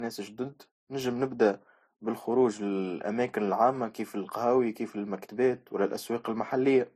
ناس جدد، نجم نبدأ بالخروج للأماكن العامة كيف القهاوي كيف المكتبات وللأسواق المحلية